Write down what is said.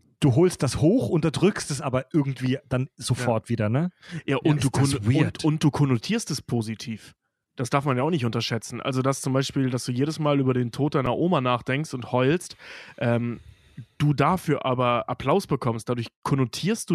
du holst das hoch, unterdrückst es aber irgendwie dann sofort ja. wieder, ne? Ja, und, ja, du und, und du konnotierst es positiv. Das darf man ja auch nicht unterschätzen. Also, dass zum Beispiel, dass du jedes Mal über den Tod deiner Oma nachdenkst und heulst, ähm, du dafür aber Applaus bekommst, dadurch konnotierst du